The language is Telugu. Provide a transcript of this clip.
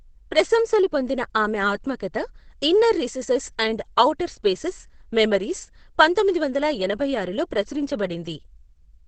ప్రశంసలు పొందిన ఆమె ఆత్మకథ, Inner Recesses and Outer Spaces, Memories, పంతొమ్మిది వందల ఎనభై ఆరులో ప్రచురించబడింది.